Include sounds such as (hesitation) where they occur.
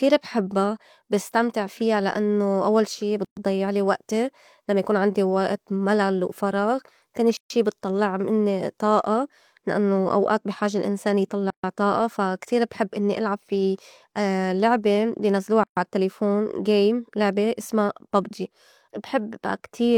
كتير بحبّا بستمتع فيا لأنّو أوّل شي بتضّيعلي وقتي لمّا يكون عندي وقت ملل و فراغ، تاني شي بطلّع منّي طاقة لأنّو أوقات بي حاجة الإنسان يطلّع طاقة، فا كتير بحب إنّي العب. في (hesitation) لعبة بنزلوا عال تليفون game لعبة اسما pubg بحبّا كتير-